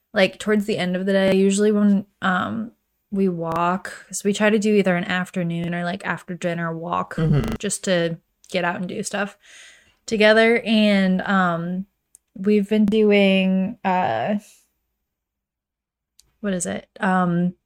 Like towards the end of the day, usually when um we walk so we try to do either an afternoon or like after dinner walk mm-hmm. just to get out and do stuff together and um we've been doing uh what is it um